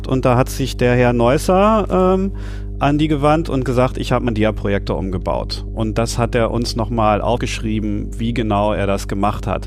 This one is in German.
und da hat sich der Herr Neusser ähm, an die gewandt und gesagt, ich habe mal einen Dia-Projektor umgebaut. Und das hat er uns nochmal aufgeschrieben, wie genau er das gemacht hat.